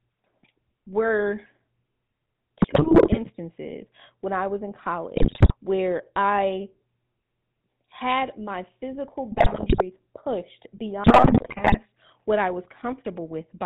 were two instances when I was in college where I had my physical boundaries pushed beyond past what I was comfortable with